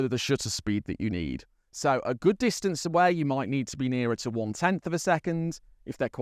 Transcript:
the shutter speed that you need. So a good distance away, you might need to be nearer to one tenth of a second. If they're